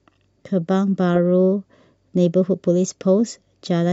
Kebun Baru Neighbourhood Police Post Jalan